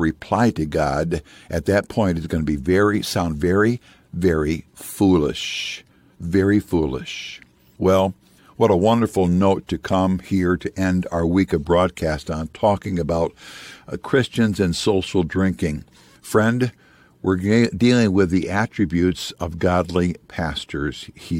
reply to God at that point is going to be very sound very very foolish, very foolish. Well, what a wonderful note to come here to end our week of broadcast on talking about uh, Christians and social drinking. Friend, we're ga- dealing with the attributes of godly pastors here.